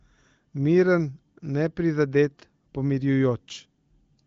Miren, neprizadet, pomirjujoč.